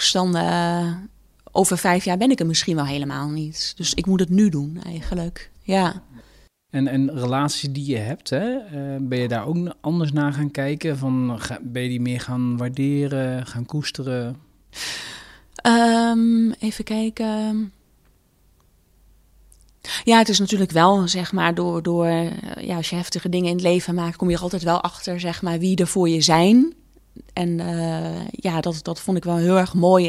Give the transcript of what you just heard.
dan eh, over vijf jaar ben ik er misschien wel helemaal niet. Dus ik moet het nu doen eigenlijk. Ja. En, en relatie die je hebt, hè? Eh, ben je daar ook anders naar gaan kijken? Van, ben je die meer gaan waarderen, gaan koesteren? Ehm, even kijken. Ja, het is natuurlijk wel, zeg maar, door, door eh, ja, als je heftige dingen in het leven maakt, kom je er altijd wel achter, zeg maar, wie er voor je zijn. En eh, ja, dat, dat vond ik wel heel erg mooi